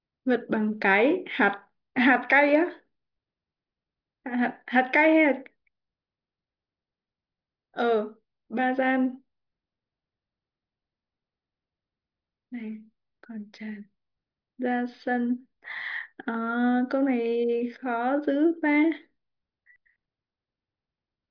vật bằng cái hạt hạt cay á, hạt hạt cay hay hạt ờ ba gian này còn tràn ra sân. À, câu này khó dữ ta.